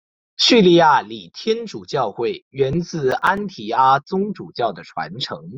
叙利亚礼天主教会源自安提阿宗主教的传承